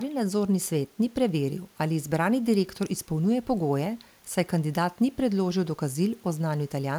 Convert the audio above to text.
nadzorni svet ni preveril, ali izbrani direktor izpolnjuje pogoje, saj kandidat ni predložil dokazil o znanju